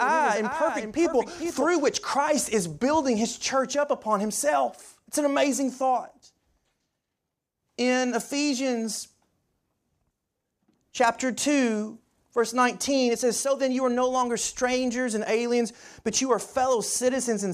and it is I, imperfect people, through which Christ is building his church up upon himself. It's an amazing thought. In Ephesians chapter 2, verse 19, it says, So then you are no longer strangers and aliens, but you are fellow citizens and